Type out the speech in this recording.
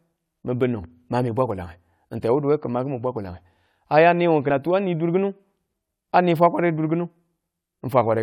min bine, mami bwa kwalage n Tewuduwe ki ma kimin bwa, kwalange a ya niwu kina a tu a ni dur kinu a ni fakwarre dur kinu, fakware